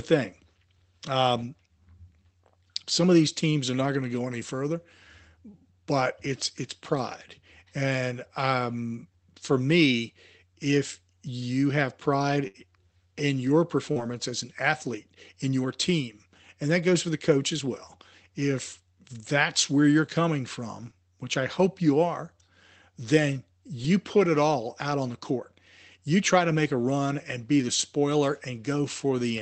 thing: um, some of these teams are not going to go any further but it's it's pride. And um, for me, if you have pride in your performance as an athlete, in your team, and that goes for the coach as well. If that's where you're coming from, which I hope you are, then you put it all out on the court. You try to make a run and be the spoiler and go for the